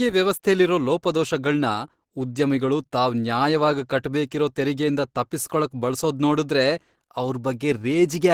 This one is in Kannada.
ವ್ಯವಸ್ಥೆಲಿರೋ ಲೋಪದೋಷಗಳ್ನ ಉದ್ಯಮಿಗಳು ತಾವ್ ನ್ಯಾಯವಾಗ್ ಕಟ್ಬೇಕಿರೋ ತೆರಿಗೆಯಿಂದ ತಪ್ಪಿಸ್ಕೊಳಕ್ ಬಳ್ಸೋದ್ನೋಡುದ್ರೆ ಅವ್ರ್ ಬಗ್ಗೆ ರೇಜಿಗೆ